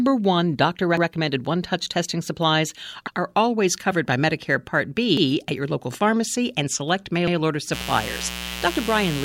one doctor recommended OneTouch testing supplies are always covered by Medicare Part B at your local pharmacy and select mail order suppliers. Dr. Brian Levy,